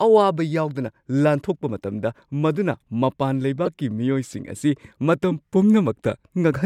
ꯑꯋꯥꯕ ꯌꯥꯎꯗꯅ ꯂꯥꯟꯊꯣꯛꯄ ꯃꯇꯝꯗ ꯃꯗꯨꯅ ꯃꯄꯥꯟ ꯂꯩꯕꯥꯛꯀꯤ ꯃꯤꯑꯣꯏꯁꯤꯡ ꯑꯁꯤ ꯃꯇꯝ ꯄꯨꯝꯅꯃꯛꯇ ꯉꯛꯍꯜꯂꯤ꯫